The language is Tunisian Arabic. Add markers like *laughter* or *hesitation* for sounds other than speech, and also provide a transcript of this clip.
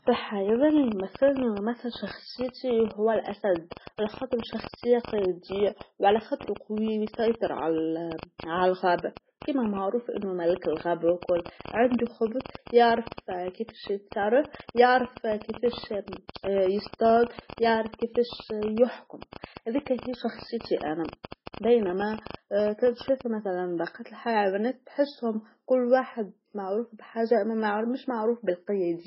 الحيوان اللي يمثلني ويمثل شخصيتي هو الأسد، علاخاطرو شخصيه قياديه، وعلاخاطرو قوي ويسيطر عال- عالغابه، كيما معروف أنو ملك الغابه الكل، عندو، *unintelligible* يعرف *hesitation* كيفاش يتصرف، يعرف *hesitation* كيفاش *hesitation* يصطاد، يعرف كيفاش يحكم، هاذيكا هي شخصيتي أنا، باينة ما، كون تشوف مثلا بقية الحيوانات تحسهم كل واحد معروف بحاجه أما مش معروف بالقيادي.